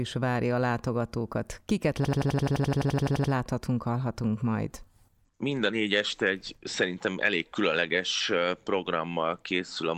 is várja a látogatókat. Kiket láthatunk, hallhatunk majd? Mind a négy este egy szerintem elég különleges programmal készül a